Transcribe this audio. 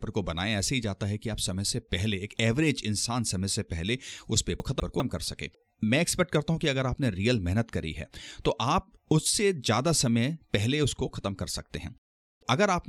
को बनाया ऐसे ही जाता है कि आप समय से पहले एक एवरेज इंसान समय से पहले उस पेपर को ख़त्म कर सके मैं एक्सपेक्ट करता हूं कि अगर आपने रियल मेहनत करी है तो आप उससे ज़्यादा समय पहले उसको ख़त्म कर सकते हैं अगर आपने